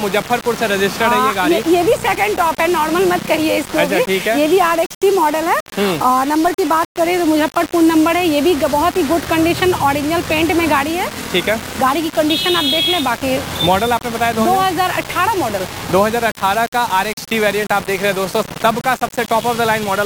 मुजफ्फरपुर से रजिस्टर्ड है ये हाँ, गाड़ी ये, ये भी सेकंड टॉप है नॉर्मल मत कहिए इसको अच्छा, भी है ये भी आर मॉडल है हम्म। और नंबर की बात करें तो मुजफ्फरपुर नंबर है ये भी बहुत ही गुड कंडीशन ओरिजिनल पेंट में गाड़ी है ठीक है गाड़ी की कंडीशन आप देख ले बाकी मॉडल आपने बताया दो हजार मॉडल दो का आर वेरियंट आप देख रहे हैं दोस्तों तब का सबसे top of the line model